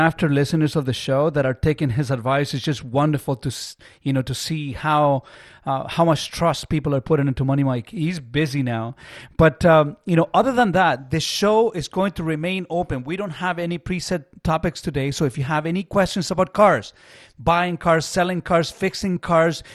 after listeners of the show that are taking his advice. It's just wonderful to you know to see how uh, how much trust people are putting into Money Mike. He's busy now, but um, you know, other than that, this show is going to remain open. We don't have any preset topics today, so if you have any questions about cars, buying cars, selling cars, fixing cars.